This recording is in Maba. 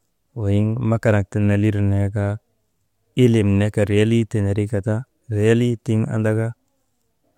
weyiv makanak ta nelir nee kaa, ilim neka riyalii tenerika ta, riyalii tiŋ andaka